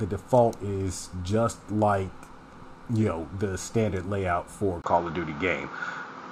the default is just like you know the standard layout for Call of Duty game.